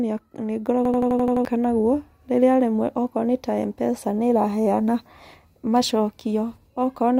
nĩ nĩ ngoragwo naguo. Rĩrĩa rĩmwe okorwo nĩ ta M-pesa nĩ ĩraheana macokio. Okorwo nĩ